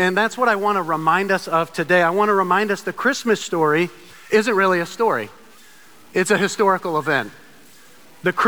that's what I want to remind us of today. I want to remind us the Christmas story isn't really a story, it's a historical event. The